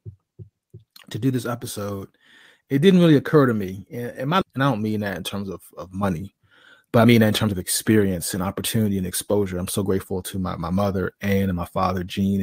to do this episode. It didn't really occur to me. And, and my And I don't mean that in terms of, of money, but I mean that in terms of experience and opportunity and exposure. I'm so grateful to my, my mother, Anne, and my father, Jean,